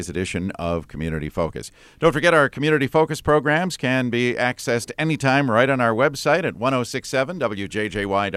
edition of Community Focus. Don't forget our Community Focus programs can be accessed anytime right on our website at 1067wjjy.com.